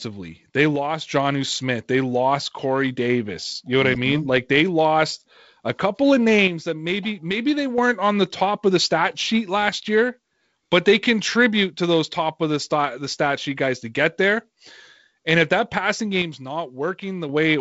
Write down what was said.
offensively. They lost Jonnu Smith. They lost Corey Davis. You know what mm-hmm. I mean? Like they lost a couple of names that maybe maybe they weren't on the top of the stat sheet last year, but they contribute to those top of the stat the stat sheet guys to get there. And if that passing game's not working the way it